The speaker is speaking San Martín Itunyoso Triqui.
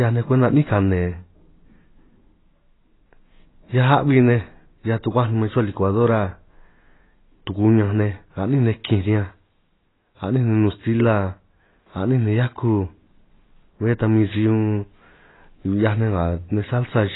'hiaj nej kwenta 'nín kane, hiaj a'hui nej hiaj tukuáj nej man ruhua likuadora, tuku'ñanj nej a'nín nej kij riñanj a'nín nej nnun stila, a'nín nej hiakuj bé ta min si unn 'hiaj nej nga nej salsa